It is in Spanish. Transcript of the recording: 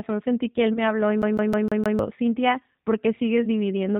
sentí que Él me habló y me dijo, Cintia, ¿por qué sigues dividiendo